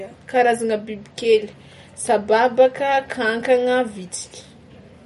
Karazagna bibikely: sababaka, kankagna, vitsiky.